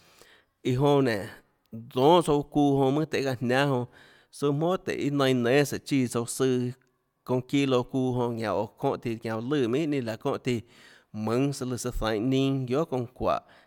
iã jonã nénå dónâ tsouã çuuã jonã mønâ tøhê çaã jniáâ jonã suâ jmónà tùhå iâ nainã nénâ sùhå chíã tsouã søã çounã çilo çuuã jonã ñanã oå çónhã tiã lùã ñanã oå lùã minhà laã çónã tíã mùnâ søã søã lùnã søã zainhå ninâ guiohà çounã çuáhå